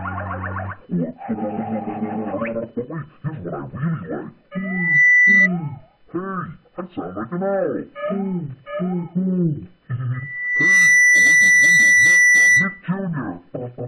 or, wait, here's what I really like. hey, I sound like an owl. hey, Allegra's Windows next on Nick Jr.